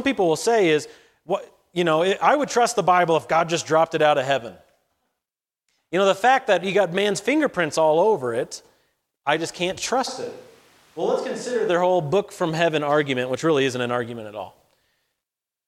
people will say is, what, you know, it, I would trust the Bible if God just dropped it out of heaven. You know, the fact that you got man's fingerprints all over it, I just can't trust it. Well, let's consider their whole book from heaven argument, which really isn't an argument at all.